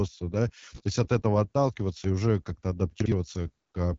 да, то есть от этого отталкиваться и уже как-то адаптироваться к